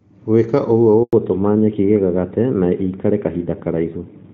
Gwĩka ũguo gũgũtũma nyeki igagate na ĩikare kahinda karaihu